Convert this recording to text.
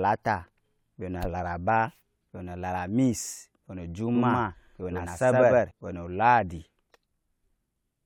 talata, bi wena laraba, bi wena lamis, bi wena juma, bi wenaasabar, bi wena oladi,